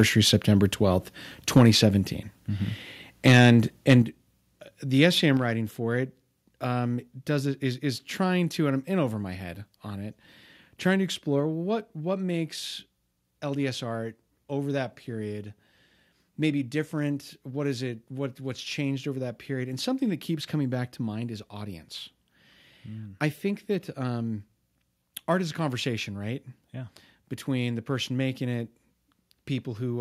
September 12th, 2017, mm-hmm. and and the essay I'm writing for it um, does it is is trying to and I'm in over my head on it, trying to explore what what makes LDS art over that period maybe different what is it what what's changed over that period and something that keeps coming back to mind is audience mm. i think that um, art is a conversation right yeah between the person making it people who